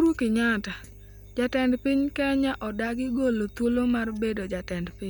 Kenyatta: Jatend piny Kenya odagi golo thuolo mar bedo Jatend